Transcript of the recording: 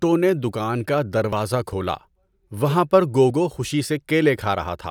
نے دکان کا دروازہ کھولا، وہان پر گوگو خوشی سے کیلے کھا رہا تھا۔